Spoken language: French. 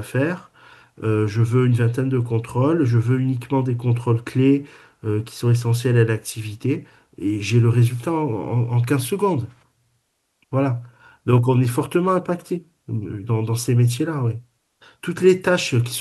d'affaires? Euh, je veux une vingtaine de contrôles, je veux uniquement des contrôles clés euh, qui sont essentiels à l'activité, et j'ai le résultat en, en- en 15 secondes. Voilà. Donc on est fortement impacté euh, dans, dans ces métiers-là, oui. Toutes les tâches qui sont